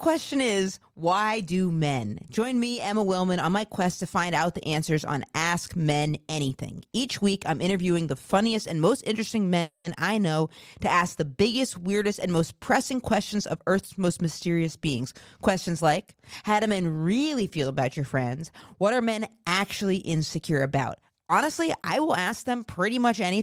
question is why do men? Join me, Emma Willmann, on my quest to find out the answers on Ask Men Anything. Each week, I'm interviewing the funniest and most interesting men I know to ask the biggest, weirdest, and most pressing questions of Earth's most mysterious beings. Questions like How do men really feel about your friends? What are men actually insecure about? honestly, I will ask them pretty much anything.